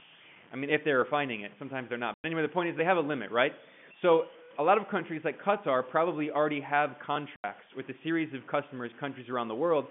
I mean, if they're refining it, sometimes they're not. anyway, the point is they have a limit, right? So a lot of countries like Qatar probably already have contracts with a series of customers, countries around the world,